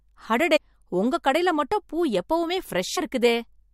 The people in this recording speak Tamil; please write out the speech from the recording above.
அடடே, உங்க கடையில மட்டும் பூ எப்பவுமே ப்ரஷ்ஷா இருக்குதே